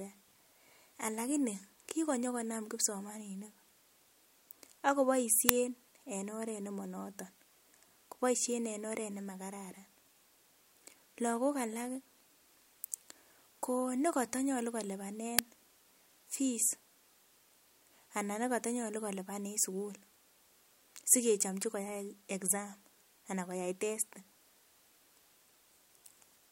alakini kinyokonam kipsomaninik akoboishen en oret nemanoton koboisie en oret nemakararan lakok alak ko nekatanyolu kolipane fees anan nekatanyolu kolipane sukul sikechomchi koyai exam ana koyai testi